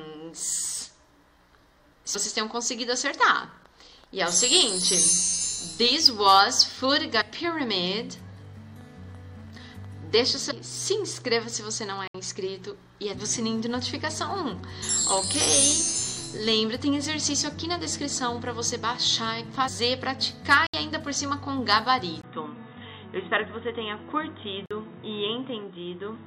Espero vocês tenham conseguido acertar. E é o seguinte: This was Food Pyramid. Deixe o seu se inscreva se você não é inscrito e ative o sininho de notificação. Ok? Lembra, tem exercício aqui na descrição para você baixar, fazer, praticar e ainda por cima com gabarito. Eu espero que você tenha curtido e entendido.